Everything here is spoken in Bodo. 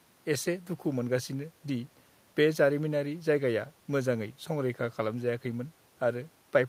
एसे दुखु मोनगासिनो दि बे जारिमिनारि जायगाया मोजाङै संरैखा खालामजायाखैमोन आरो